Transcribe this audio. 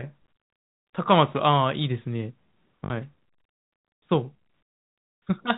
い。高松、ああ、いいですね。はい。そう。